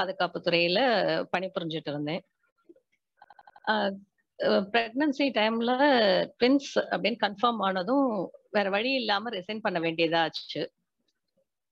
பாதுகாப்பு துறையில பணிபுரிஞ்சிட்டு இருந்தேன் பிரெக்னன்சி டைம்ல ட்வின்ஸ் அப்படின்னு கன்ஃபார்ம் ஆனதும் வேற வழி இல்லாம ரிசைன் பண்ண வேண்டியதா ஆச்சு